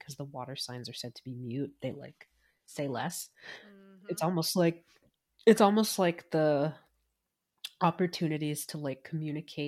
because the water signs are said to be mute. They like say less. Mm-hmm. It's almost like it's almost like the opportunities to like communicate